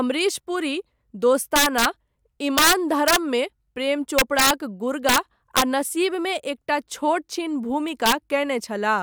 अमरीश पुरी, दोस्ताना, इमान धरममे प्रेम चोपड़ाक गुर्गा आ नसीबमे एकटा छोट छीन भूमिका कयने छलाह।